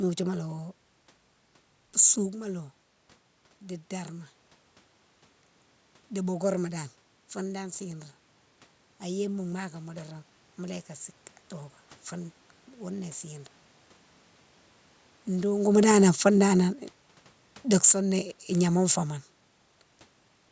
gnodiouma malé wo sougouma la wo, di darma, di bourgourma dane foune dane chiré, a gnéye mo makama doron mola yike sike a doké foune, ghounné né chiréne. Dogouma dane foune danan di sounna ignama famane,